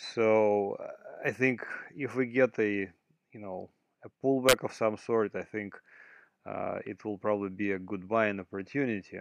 So uh, I think if we get a, you know, a pullback of some sort, I think uh, it will probably be a good buying opportunity